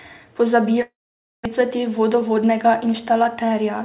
Pozabila poklicati vodovodnega inštalaterja.